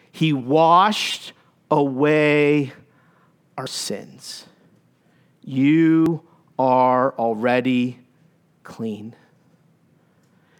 He washed away our sins. You are already clean